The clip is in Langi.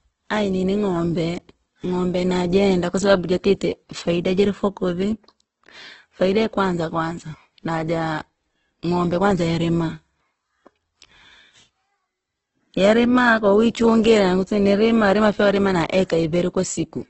Ayi nini ng'ombe, ng'ombe najende kwasababu jatite faida jirifoko vii, faida ya kwanza kwanza naja; ng’ombe kwanza yarime, yarima! Kowichungire nguti nirima rima faurime naelka ivin kwa siku.